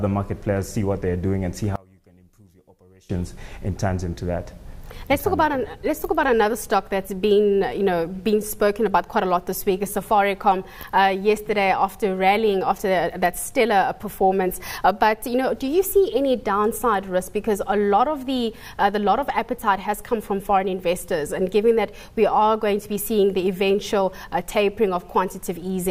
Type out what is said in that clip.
market players, see what they're doing and see how you can improve your operations in terms into that. Let's talk about an, let's talk about another stock that's been you know been spoken about quite a lot this week. Is Safaricom uh, yesterday after rallying after that stellar performance, uh, but you know do you see any downside risk because a lot of the uh, the lot of appetite has come from foreign investors, and given that we are going to be seeing the eventual uh, tapering of quantitative easing,